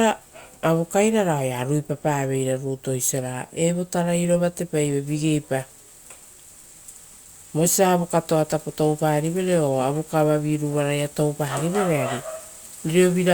avukairara oea ruipapaveira rutu oisio ra evo tarairo vatepaive vigeipa. Vosia avukato tapo touparivere o avukavavi ruvaraia touparivere ra rirovira